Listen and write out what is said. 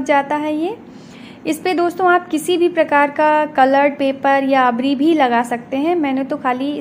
जाता है ये इस पे दोस्तों आप किसी भी प्रकार का कलर्ड पेपर या अबरी भी लगा सकते हैं मैंने तो खाली